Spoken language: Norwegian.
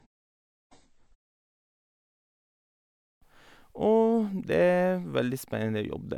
Og det veldig spennende jobb